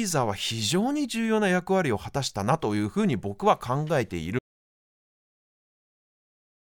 ーザーは非常に重要な役割を果たしたなというふうに僕は考えている